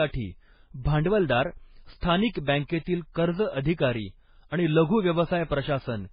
भांडवलदार, स्थानिक बँकेतील कर्ज अधिकारी आणि लघु व्यवसाय प्रशासन